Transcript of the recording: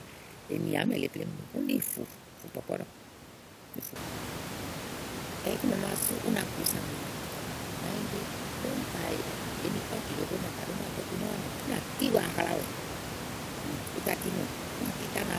ènì àámi èle plém únɖí ìfù Ìfùkpɔ̀kpɔ̀ɖɔ̀ ìfù, iku maa sú ú bù ú sama maa nànyiɖe koŋ ka èé ni tócì ɖòo gó nìà kàɖi ùú mu ánì tócì ú nà tí wa hlaàwɛ̀.